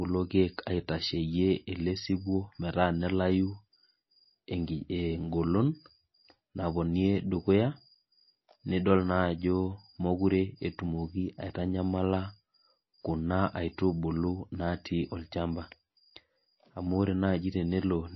keek aibooi. Amuu ore tenelo